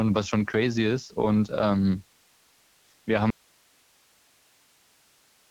was schon crazy ist. Und ähm, wir haben